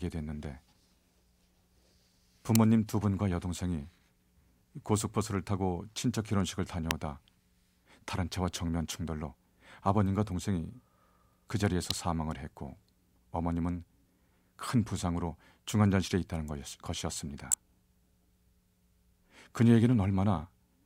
됐는데 부모님 두 분과 여동생이 고속버스를 타고 친척 결혼식을 다녀오다 다른 차와 정면 충돌로 아버님과 동생이 그 자리에서 사망을 했고 어머님은 큰 부상으로 중환자실에 있다는 것이었습니다. 그녀에게는 얼마나